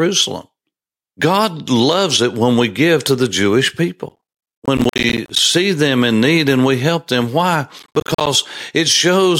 Jerusalem. God loves it when we give to the Jewish people when we see them in need and we help them. Why? Because it shows